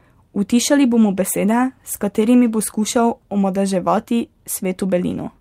Utišali bomo besede, s katerimi bo skušal omadeževati sveto belino.